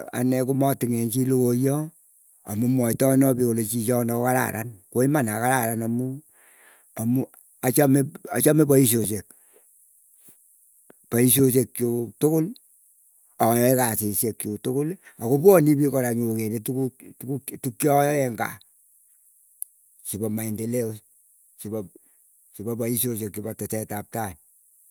ane komatinye chii lokoya, amu mwaetaena pik kole chicho no kokararan, ko iman a kararan amu amu achame achame paisoshek, paisoshek chuk tukul ayae kasishek chuk tukul akopwani pik kora nyokokere tukuk tukuk tukchayae eng' kaa, chepa maendeleo chepa chepa paisoshek chepa teset ap tai.